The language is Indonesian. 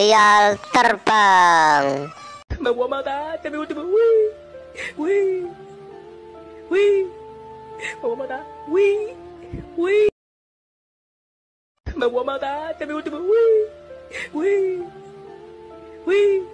terbang bawa mata tapi wih wih wih bawa mata wih wih bawa mata tapi wih wih wih